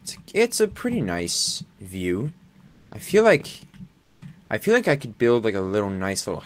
It's a, it's a pretty nice view. I feel like I feel like I could build like a little nice little